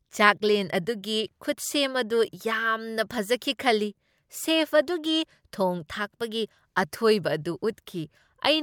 ꯆꯥꯛꯂꯦꯟ ꯑꯗꯨꯒꯤ ꯈꯨꯠꯁꯦꯝ ꯑꯗꯨ ꯌꯥꯝꯅ ꯐꯖꯈꯤ ꯈꯜꯂꯤ, ꯁꯦꯐ ꯑꯗꯨꯒꯤ ꯊꯣꯡ ꯊꯥꯛꯄꯒꯤ ꯑꯊꯣꯏꯕ ꯑꯗꯨ ꯎꯠꯈꯤ꯫ ꯑꯩꯅ